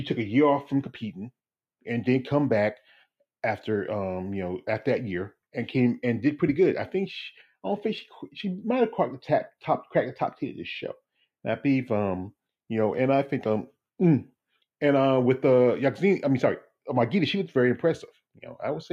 took a year off from competing and then come back after um you know at that year and came and did pretty good. I think she, I don't think she she might have cracked the top top cracked the top ten of this show. And I believe um you know and I think um mm, and uh with uh Yaxeni I mean sorry uh, Margita she was very impressive. You know I would say